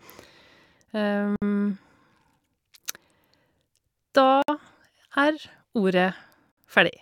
Da er ordet ferdig.